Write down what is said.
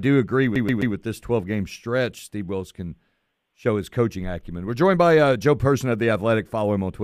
do agree with this 12 game stretch, Steve Wilks can show his coaching acumen. We're joined by uh, Joe Person of The Athletic. Follow him on